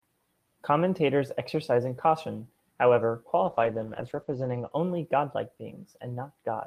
Commentators exercising caution, however, qualify them as representing only "godlike" beings, and not